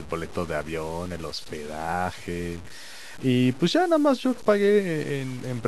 boleto de avión, el hospedaje. Y pues ya nada más yo pagué en, en